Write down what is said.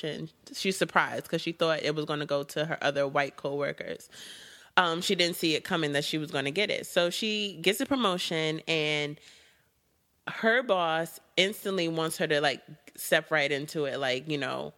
She's surprised because she thought it was going to go to her other white coworkers. Um, she didn't see it coming that she was going to get it. So she gets a promotion, and her boss instantly wants her to like step right into it, like you know,